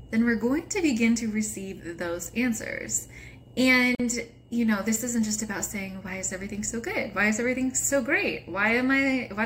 then we're going to begin to receive those answers. And, you know, this isn't just about saying, why is everything so good? Why is everything so great? Why am I, why